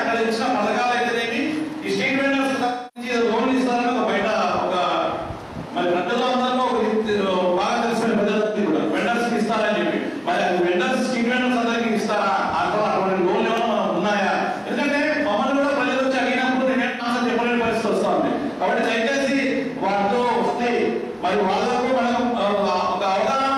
అక్కడ ఇచ్చిన పథకాలు అయితేనేమి ఈ స్ట్రీట్ వెండర్స్ లోన్ ఇస్తారని ఒక బయట ఒక మరి ప్రజలు ఒక బాగా తెలిసిన ప్రజలందరికీ కూడా కి ఇస్తారని చెప్పి మరి వెండర్స్ స్ట్రీట్ వెండర్స్ అందరికీ అది వాళ్ళకు మనం ఒక అవగాహన